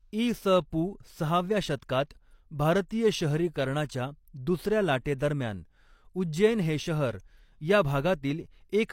इ. स. पू. सहाव्या शतकात भारतीय शहरीकरणाच्या दुसऱ्या लाटेदरम्यान उज्जैन हे शहर या भागातील एक